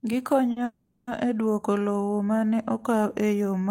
Gikonyo e duoko lowo ma ne okaw e yo ma